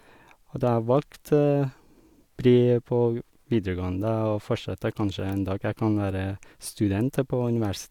Og da jeg valgt bli på vi videregående og fortsette, kanskje en dag jeg kan være student på universitet.